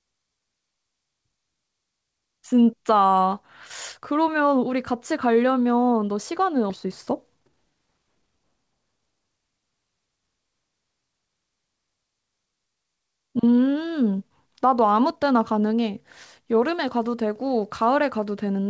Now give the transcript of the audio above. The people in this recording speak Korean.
진짜. 그러면 우리 같이 가려면 너 시간은 수 있어? 음, 나도 아무 때나 가능해. 여름에 가도 되고, 가을에 가도 되는데,